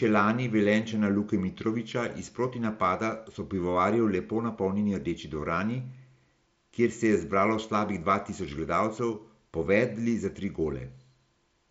še lani Velenjčana Luke Mitrovića iz protinapada so pivovarji v lepo napolnjeni Rdeči dvorani, kjer se je zbralo slabih dva tisoč gledalcev, povedli za tri gole.